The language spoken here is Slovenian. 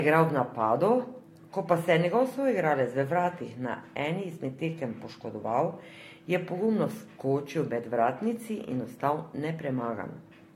igral v napadu, ko pa se je njegov soigralec v vratih na eni izmed tekem poškodoval, je pogumno vskočil med vratnici in ostal nepremagan.